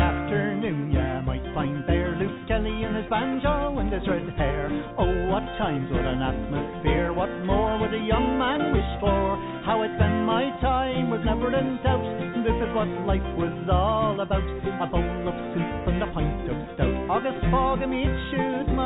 I might find there Luke Kelly and his banjo and his red hair. Oh, what times, what an atmosphere, what more would a young man wish for? How I'd spend my time was never in doubt. This is what life was all about. A bowl of soup and a pint of stout. August fog, and meat shoot,